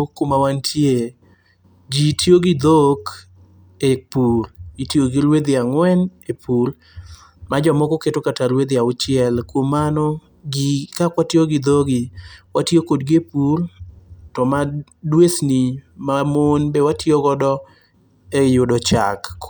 kuma wantie, ji tiyo gi dhok epur. Itiyo gi ruedhi ang'wen e pur, ma jomoko keto kata ruedhi auchiel. Kuom mano, gi kaka watiyo gi dhogi, watiyo kodgi e pur to madwesni , mamon be watiyogodo eyudo chak